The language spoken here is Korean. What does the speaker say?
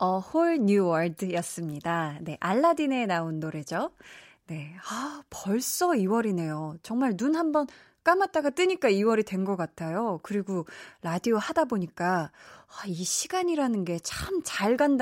Whole New World였습니다. 네, 알라딘에 나온 노래죠. 네, 아 벌써 2월이네요. 정말 눈 한번 까맣다가 뜨니까 2월이 된 것 같아요. 그리고 라디오 하다 보니까 아, 이 시간이라는 게 참 잘 간다는